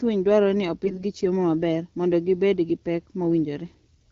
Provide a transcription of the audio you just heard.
winy dwarore ni opidhgi chiemo maber mondo gi bed gi pek mowinjore